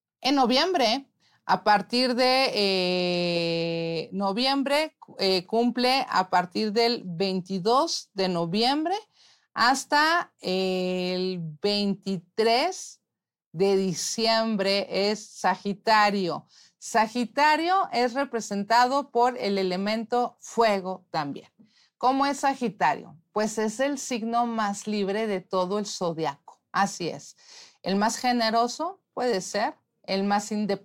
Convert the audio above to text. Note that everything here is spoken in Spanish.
en noviembre. A partir de eh, noviembre, eh, cumple a partir del 22 de noviembre hasta el 23 de diciembre es Sagitario. Sagitario es representado por el elemento fuego también. ¿Cómo es Sagitario? Pues es el signo más libre de todo el zodiaco. Así es. El más generoso puede ser, el más